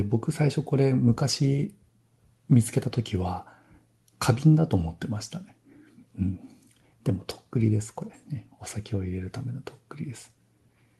僕最初これ昔見つけたときは、花瓶だと思ってましたね。うん。でも、とっくりです、これね。お酒を入れるためのとっくりです。